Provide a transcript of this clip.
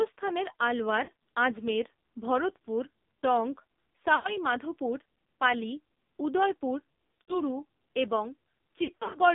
রাজস্থানের আলওয়ার, আজমের, ভরতপুর, টঙ্ক, সওয়াই মাধোপুর, পালি, উদয়পুর, চুরু এবং চিতোরগড়